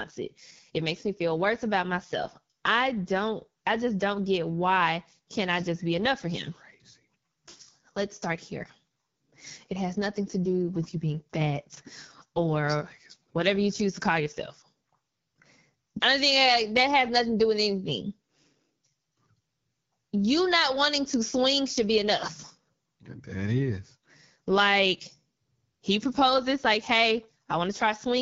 it. It makes me feel worse about myself. I don't, I just don't get why can I just be enough for him? Crazy. Let's start here. It has nothing to do with you being fat or whatever you choose to call yourself. I don't think that has nothing to do with anything you not wanting to swing should be enough. That is. Like he proposes, like, hey, I want to try swinging.